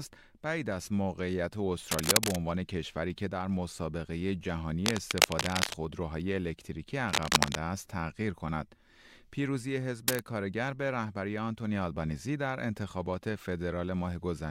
بعید از موقعیت استرالیا به عنوان کشوری که در مسابقه جهانی استفاده از خودروهای الکتریکی عقب مانده است تغییر کند. پیروزی حزب کارگر به رهبری آنتونی آلبانیزی در انتخابات فدرال ماه